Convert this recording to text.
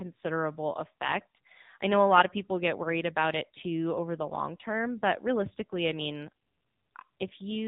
considerable effect. I know a lot of people get worried about it too over the long term, but realistically, I mean, if you